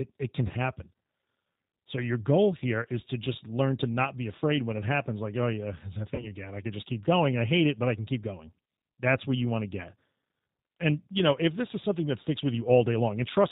it, it can happen. So your goal here is to just learn to not be afraid when it happens. Like, oh yeah, it's that thing again. I could just keep going. I hate it, but I can keep going. That's where you want to get. And you know, if this is something that sticks with you all day long, and trust